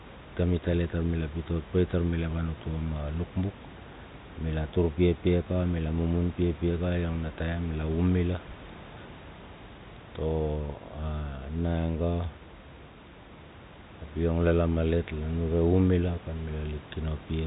tam i tale tar mila pit ot pai tar mila van utura ma luk buk, mila tur pie pie ka, mila mumun pie pie ka iong na taem la um mila, to a nanga ap iong lala malet la nunure um mila kan mila lik kino pie,